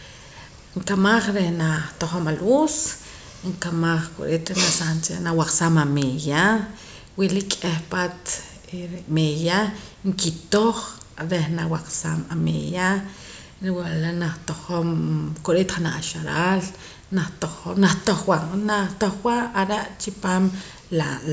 nkamaj reh nah tojom aluz nkamaj kore'eet reh nasaam nawaqsaam ameeya wila k'eh paat meeya nkitoj reh nawaqsaam ameeya wula reh naj tojom kore'eet janaj axaraal nah tojom nah tojwa naj tojwa are' chipaam laa